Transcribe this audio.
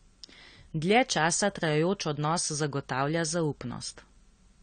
Dlje časa trajajoč odnos zagotavlja zaupnost.